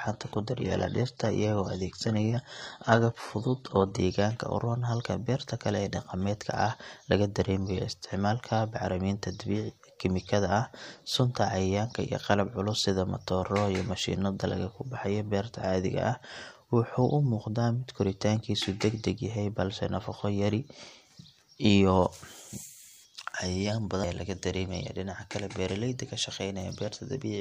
gacanta ku daryeelaya dhirta iyaga oo adeegsanaya agab fudud oo deegaanka u roon halka beerta kale ee dhaqameedka ah laga dareemayo isticmaalka bacriminta kiimikada ah, sunta cayayaanka iyo qalab culus sida matooro iyo mashiinno dalagga ka baxaya beerta caadiga ah wuxuu u muuqdaa mid koritaankiisu degdeg yahay balse nafaqo yari iyo cayayaan badan ayaa laga dareemayaa dhinaca kale beeraleyda ka shaqaynaya beerta dabiiciga